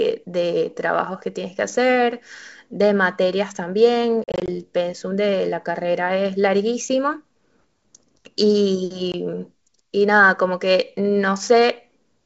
de trabajos que tienes que hacer, de materias también, el pensum de la carrera es larguísimo. Y, y nada, como que no sé,